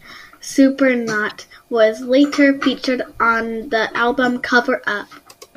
"Supernaut" was later featured on the album "Cover Up".